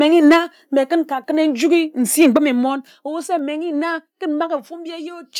mmenghe na kun maghe ofu mbi eje ochin